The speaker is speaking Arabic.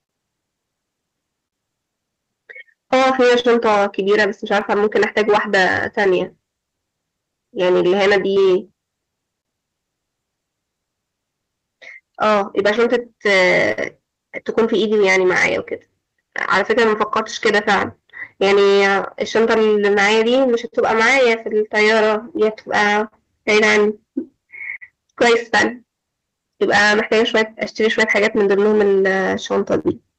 اه في هنا شنطة كبيرة بس مش عارفة ممكن أحتاج واحدة تانية يعني اللي هنا دي اه يبقى شنطة آه، تكون في إيدي ويعني معايا وكده على فكرة ما فكرتش كده فعلا يعني آه، الشنطة اللي معايا دي مش هتبقى معايا في الطيارة دي هتبقى بعيدة عني كويس فعلا يبقى محتاجة شوية أشتري شوية حاجات من ضمنهم ال- الشنطة دي